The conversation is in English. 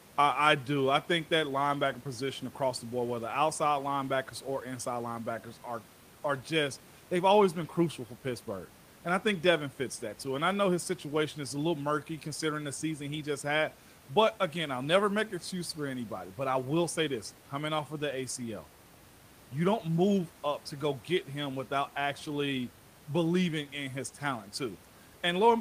I, I, do. I think that linebacker position across the board, whether outside linebackers or inside linebackers, are are just they've always been crucial for Pittsburgh. And I think Devin fits that too. And I know his situation is a little murky considering the season he just had. But again, I'll never make excuse for anybody. But I will say this coming off of the ACL, you don't move up to go get him without actually – believing in his talent too. And lo and